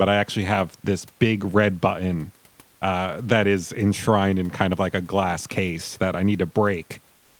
but I actually have this big red button uh, that is enshrined in kind of like a glass case that I need to break